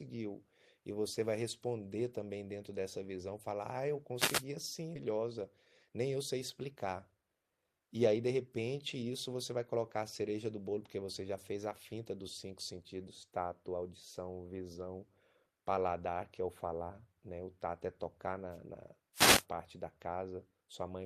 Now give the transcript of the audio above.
conseguiu? E você vai responder também dentro dessa visão: falar, Ah, eu consegui assim, maravilhosa, nem eu sei explicar. E aí, de repente, isso você vai colocar a cereja do bolo, porque você já fez a finta dos cinco sentidos: tato, audição, visão, paladar, que é o falar, né? O tato é tocar na, na, na parte da casa, sua mãe